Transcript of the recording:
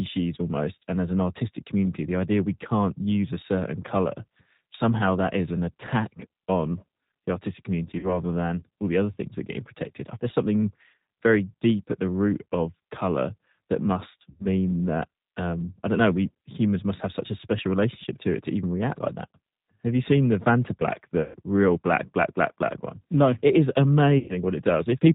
species almost, and as an artistic community. The idea we can't use a certain color, somehow that is an attack on the artistic community rather than all the other things that are getting protected. There's something very deep at the root of color that must mean that um, I don't know. We humans must have such a special relationship to it to even react like that. Have you seen the Vantablack, the real black, black, black, black one? No. It is amazing what it does. If people